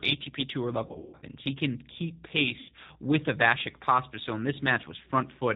ATP Tour level weapons. He can keep pace with a Vasek Pospisil. And this match was front foot